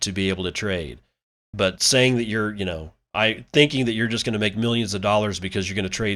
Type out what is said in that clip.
to be able to trade. But saying that you're, you know, I thinking that you're just going to make millions of dollars because you're going to trade